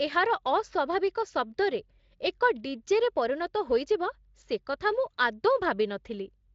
ଏହାର ଅସ୍ୱାଭାବିକ ଶବ୍ଦରେ ଏକ ଡି.ଜେ.ରେ ପରିଣତ ହୋଇଯିବ ସେକଥା ମୁଁ ଆଦୌ ଭାବିନଥିଲି!